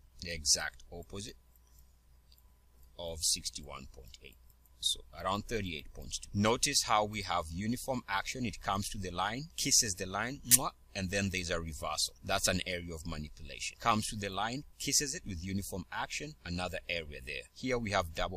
The exact opposite of 61.8 so around 38 38.2. Notice how we have uniform action. It comes to the line, kisses the line, and then there's a reversal. That's an area of manipulation. Comes to the line, kisses it with uniform action, another area there. Here we have double